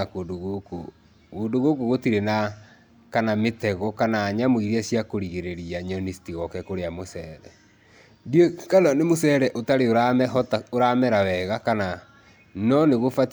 kũndũ gũkũ kũndũ gũkũ gũtirĩ na, kana mĩtego, kana nyamũ iria cia kũrigĩrĩria nyoni citigoke kũrĩa mũcere. Ndiũĩ kana nĩ mũcere ũtarĩ ũrahota ũramera wega kana, no nĩgũbatiĩ